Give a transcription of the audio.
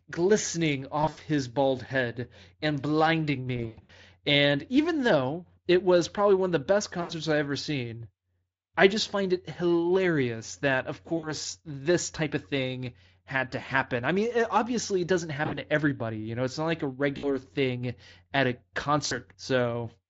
glistening off his bald head and blinding me. And even though it was probably one of the best concerts I've ever seen. I just find it hilarious that, of course, this type of thing had to happen. I mean, it obviously, it doesn't happen to everybody. You know, it's not like a regular thing at a concert. So